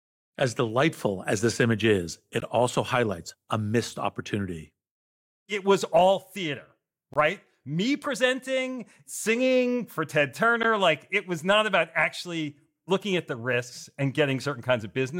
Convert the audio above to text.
As delightful as this image is, it also highlights a missed opportunity. It was all theater, right? Me presenting, singing for Ted Turner, like it was not about actually looking at the risks and getting certain kinds of business